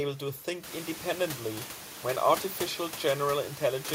able to think independently when Artificial General Intelligence